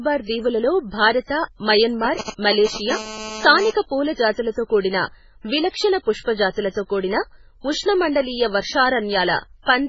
నికోబార్ దీవులలో భారత, Myanmar, Malaysia, స్థానిక పూల జాతులతో కూడిన విలక్షణ పుష్పజాతులతో కూడిన ఉష్ణమండలీయ వర్షారణ్యాల పందిరి